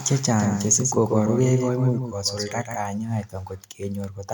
chechang chesibkoborugei koimuch kosulda kanyaet angot kenyor